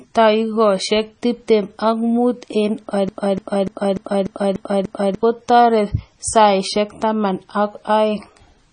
taikosiek tiptem ak mut en tore saisiek taman ak oeng'.